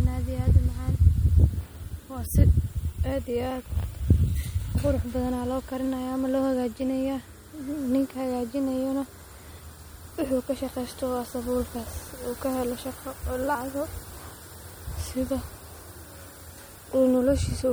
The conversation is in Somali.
macaan ee galley cusub oo si fiican loogu bisleeyay dab furan ama dubaab, taasoo inta badan lagu diyaariyo iyadoo la isticmaalo galley caan ah oo qaro weyn leh, la saaro bir ama dhoobo lagu dabo dabka, lagana ilaaliyo in si xad dhaaf ah u gubato si aysan u lumin dhadhankeeda dabiiciga ah, taasoo markaas dadka cunaya u keenta farxad gaar ah maadaama ay tahay cunto fudud oo dabiici